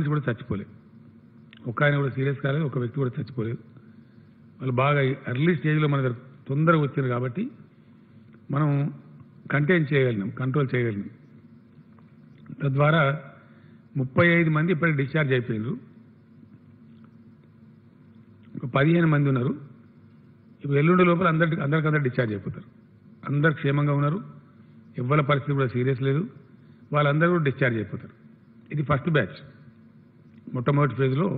మనిషి కూడా చచ్చిపోలేదు ఒక్క ఆయన కూడా సీరియస్ కాలేదు ఒక వ్యక్తి కూడా చచ్చిపోలేదు వాళ్ళు బాగా ఎర్లీ స్టేజ్లో మన దగ్గర తొందరగా వచ్చింది కాబట్టి మనం కంటైన్ చేయగలిగినాం కంట్రోల్ చేయగలిగినాం తద్వారా ముప్పై ఐదు మంది ఇప్పటికి డిశ్చార్జ్ అయిపోయినారు ఒక పదిహేను మంది ఉన్నారు ఇప్పుడు ఎల్లుండి లోపల అందరికి అందరికందరూ డిశ్చార్జ్ అయిపోతారు అందరు క్షేమంగా ఉన్నారు ఎవ్వరి పరిస్థితి కూడా సీరియస్ లేదు వాళ్ళందరూ కూడా డిశ్చార్జ్ అయిపోతారు ఇది ఫస్ట్ బ్యాచ్ మొట్టమొదటి ఫేజ్లో